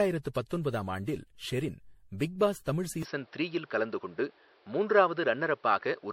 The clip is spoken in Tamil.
இரண்டாயிரத்து பத்தொன்பதாம் ஆண்டில் Sherin Bigg Boss Tamil season த்ரீயில் கலந்து கொண்டு மூன்றாவது ரன்னர் அப் ஆக